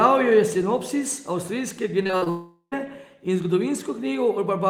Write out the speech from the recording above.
Objavil je Sinopsis avstrijske genealogije in zgodovinsko knjigo o